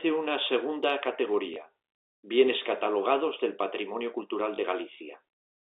una segunda categoría; Bienes catalogados del patrimonio cultural de Galicia.